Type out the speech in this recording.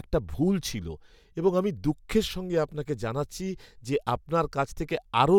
একটা ভুল ছিল এবং আমি দুঃখের সঙ্গে আপনাকে জানাচ্ছি যে আপনার কাছ থেকে আরও